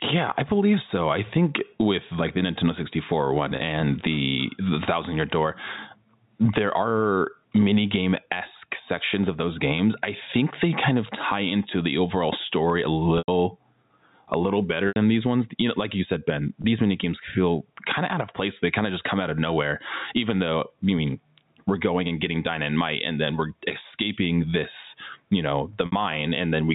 Yeah, I believe so. I think with like the Nintendo sixty four one and the, the Thousand Year Door, there are Mini game esque sections of those games, I think they kind of tie into the overall story a little a little better than these ones. You know, like you said, Ben, these mini games feel kind of out of place. They kind of just come out of nowhere, even though you I mean we're going and getting dynamite, and then we're escaping this, you know, the mine, and then we